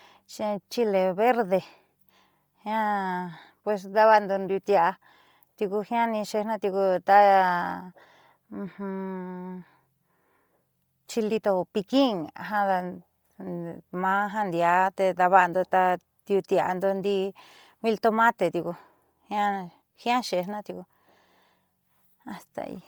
xeen chile verde jiaa pues daava'ando ndiuutia'a tiuku jiaani xeejna tiuku ta chilito piquín jada maa ndiaa te daava'ando ta ndiuutia'ando o ndii miltomate tiuku jiaa xe'ejna tiuku.